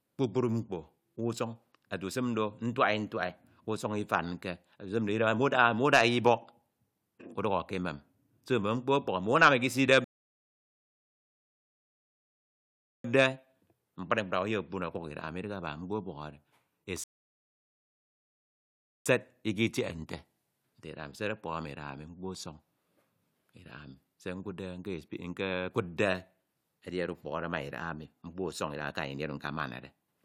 kpukpru mkpọ usun ntuahi ntuahi usuñ ifemke utusin do mudaha ibọk udukhọ ke emem de mme mkpo okpukhọde mme unam ikisidepde mkpri mkpri ọkuk idihe aba eyekpok duni ọkuk idahaemi esed ikitiehe nte nte idahaemi esed ọkpukhọde ma idahaemi mkpo ọsọn idaha emi se nkudde nke experien nkekudde edi oro enyeme ukpukhọde ma idahaemi mkpo ọsọn idahaemi akan ini oro nkamanade